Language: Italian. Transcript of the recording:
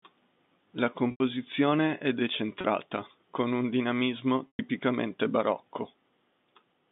La composizione è decentrata, con un dinamismo tipicamente barocco.